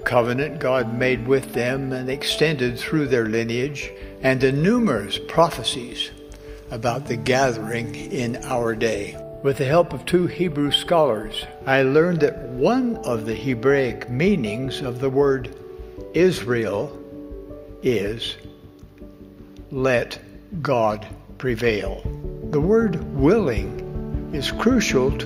covenant God made with them and extended through their lineage, and the numerous prophecies about the gathering in our day. With the help of two Hebrew scholars, I learned that one of the Hebraic meanings of the word Israel is let God prevail. The word willing is crucial to